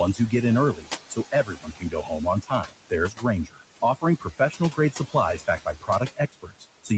ones who get in early so everyone can go home on time, there's Grainger, offering professional grade supplies backed by product experts so